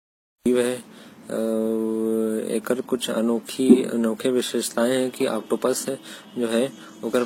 हवे। जेकर कुछ विशेषता हवे। ओकर